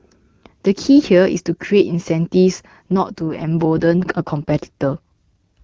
the key here is to create incentives not to embolden a competitor